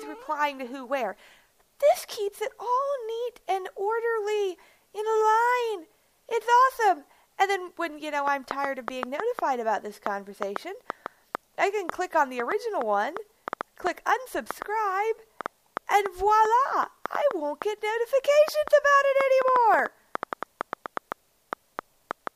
replying to who where? This keeps it all neat and orderly in a line. It's awesome. And then when, you know, I'm tired of being notified about this conversation, I can click on the original one, click unsubscribe, and voila! I won't get notifications about it anymore!